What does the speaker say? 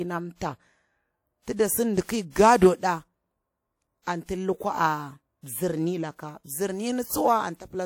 na mta tida si diki gado nda anti lukwa a mzirni laka, mzirni tsuwa anti to pila